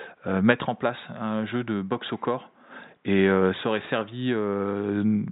euh, mettre en place un jeu de boxe au corps et euh, ça, aurait servi, euh,